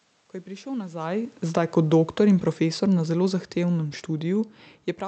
Ko je prišel nazaj, zdaj kot doktor in profesor na zelo zahtevnem študiju, je